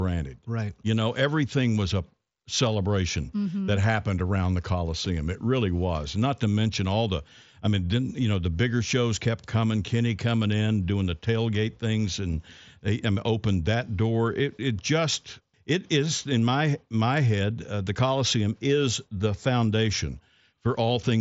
granted. Right. You know, everything was a celebration mm-hmm. that happened around the Coliseum. It really was. Not to mention all the. I mean, didn't you know the bigger shows kept coming? Kenny coming in, doing the tailgate things, and they um, opened that door. It it just it is in my my head. Uh, the Coliseum is the foundation for all things